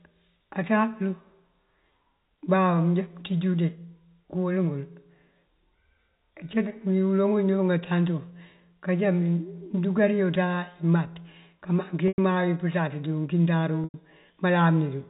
ancaŋël wël, bá mënjá kënţíj ude këwël wël. Acínţ uloŋ uwíndoonk káatanţí wël kanjúunkan iyoţ ambá kamaŋ keŋayi pëţaţ ţí uwunkintar malamine